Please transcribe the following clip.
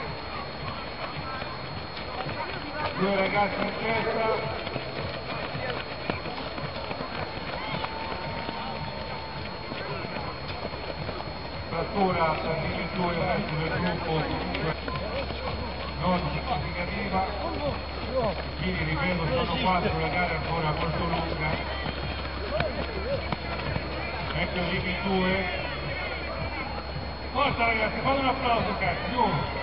due ragazzi in testa frattura a San Giventurio verso del gruppo comunque non significativa quindi ripeto sono quattro la gara ancora molto lunga ecco gb2 forza ragazzi fate un applauso ragazzi